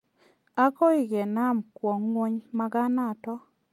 Ago kiinam kwo ngweny magaanoton.